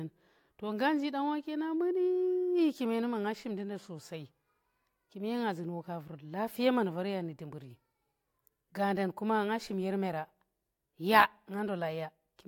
nan. to nga nji ɗanwake nang muni kume numa nga shim ndi sossai kume nga zun waka vur lafiye man var ya ndi dumburi gadan kuma nga shim yar mera ya